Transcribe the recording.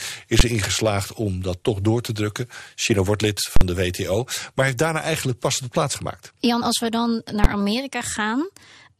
is erin geslaagd om dat toch door te drukken. China wordt lid van de WTO, maar heeft daarna eigenlijk passende plaats gemaakt. Jan, als we dan naar Amerika gaan,